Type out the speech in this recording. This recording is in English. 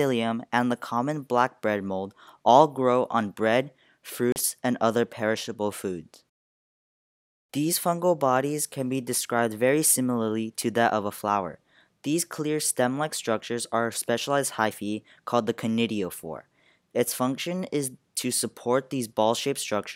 penicillium, and the common black bread mold, all grow on bread, fruits, and other perishable foods. These fungal bodies can be described very similarly to that of a flower. These clear stem-like structures are specialized hyphae called the conidiophore. Its function is to support these ball-shaped structures